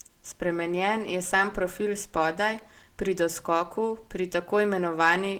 Spremenjen je sam profil spodaj, pri doskoku, pri tako imenovani